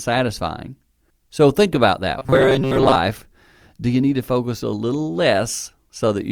satisfying. So think about that. Where in your life do you need to focus a little less so that